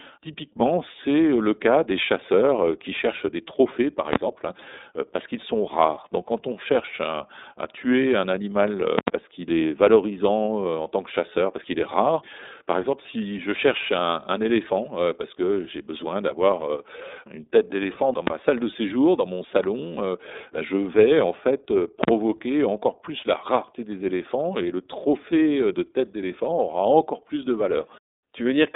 Typiquement, c'est le cas des chasseurs euh, qui cherchent des trophées, par exemple, hein, euh, parce qu'ils sont rares. Donc quand on cherche à, tuer un animal euh, parce qu'il est valorisant en tant que chasseur, parce qu'il est rare, par exemple, si je cherche un, un éléphant, parce que j'ai besoin d'avoir une tête d'éléphant dans ma salle de séjour, dans mon salon, bah, je vais en fait provoquer encore plus la rareté des éléphants et le trophée de tête d'éléphant aura encore plus de valeur. Tu veux dire